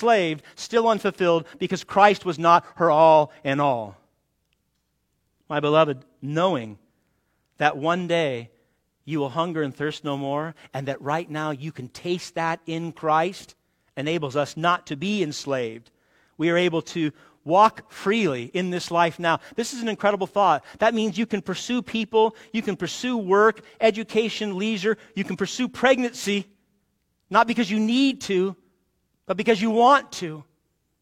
enslaved, still unfulfilled, because Christ was not her all and all. My beloved, knowing that one day you will hunger and thirst no more, and that right now you can taste that in Christ, enables us not to be enslaved. We are able to walk freely in this life now. This is an incredible thought. That means you can pursue people, you can pursue work, education, leisure, you can pursue pregnancy, not because you need to, but because you want to.